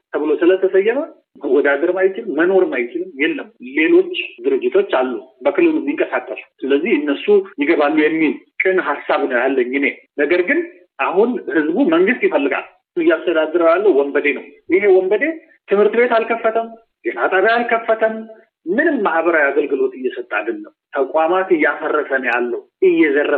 ተብሎ ስለተሰየመ ወደ ሀገርም አይችልም መኖርም አይችልም። የለም ሌሎች ድርጅቶች አሉ በክልሉ የሚንቀሳቀሱ ስለዚህ እነሱ ይገባሉ የሚል ቅን ሀሳብ ነው ያለኝ እኔ። ነገር ግን አሁን ህዝቡ መንግስት ይፈልጋል። እያስተዳድረው ያለው ወንበዴ ነው። ይሄ ወንበዴ ትምህርት ቤት አልከፈተም፣ ጤና ጣቢያ አልከፈተም፣ ምንም ማህበራዊ አገልግሎት እየሰጠ አይደለም። ተቋማት እያፈረሰ ነው ያለው፣ እየዘረፈ